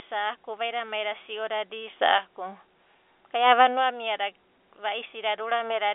isa'aku, vaidamaida si'oda di isa'aku, vanua miada vaisi dada, urame dada